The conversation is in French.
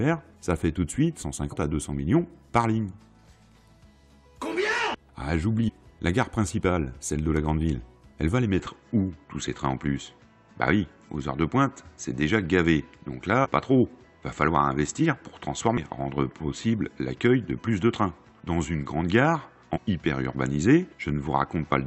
e ça fait tout de suite 150 à 200 millions par ligne. Combien Ah, j'oubliais. La gare principale, celle de la grande ville, elle va les mettre où, tous ces trains en plus Bah oui, aux heures de pointe, c'est déjà gavé, donc là, pas trop. Va falloir investir pour transformer, rendre possible l'accueil de plus de trains. Dans une grande gare, en hyper urbanisée, je ne vous raconte pas le